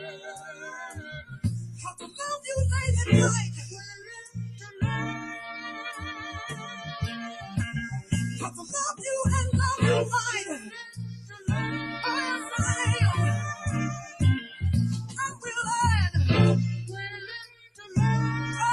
Got love you and love you lighter.